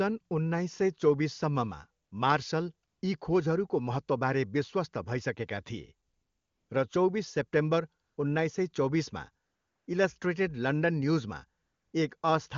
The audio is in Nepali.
सन् उन्नाइस सय चौबिससम्ममा, मार्सलले यी खोजहरूको महत्त्वबारे विश्वस्त भइसकेका थिए र चौबिस सेप्टेम्बर उन्नाइस सय चौबिसमा इलस्ट्रेटेड लन्डन न्युजमा एक अस्थायी